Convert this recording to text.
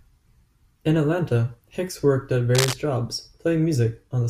In Atlanta, Hicks worked at various jobs, playing music on the